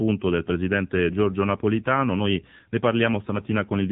punto del presidente Giorgio Napolitano. Noi ne parliamo stamattina con il